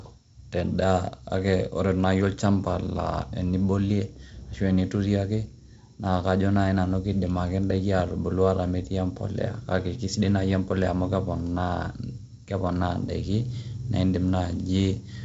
tendaa, kake ore nai olchamba nai naa enibolie ashu eniturie ake naaa kajo nai nanu kidim ake ndaiki ake atubulu ata metii embolea, kake sidai embolea amu keponaa ndaiki nae indim naji